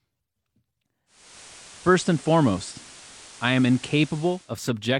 First and foremost, I am incapable of subjecting